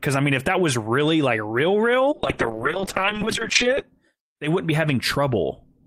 Because I mean, if that was really like real, real, like the real time wizard shit, they wouldn't be having trouble.